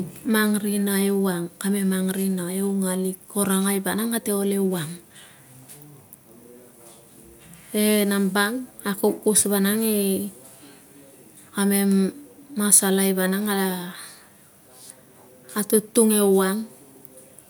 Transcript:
mang rina ewang, kamem mang rina e ungalik. Korangai vanang kate ol ewang. E, nambang akukus vanang i kamem masalai vanang kala atutung ewang.